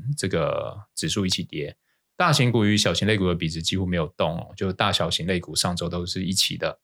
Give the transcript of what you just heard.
这个指数一起跌。大型股与小型类股的比值几乎没有动哦，就大小型类股上周都是一起的。